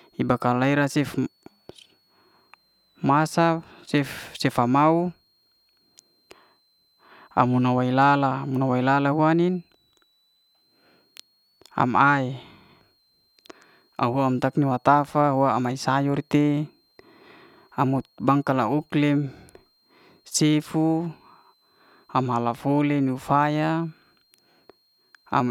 ibakalai'ra cef masal cef cef a mau ano'mo may la'la hu ai'nin am'ae nyuak ma tafa am may sayur tei, am ut'bangka la uklim sifu, ama lafoly'niuw faya am